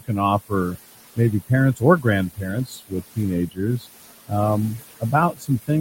can offer maybe parents or grandparents with teenagers um, about some things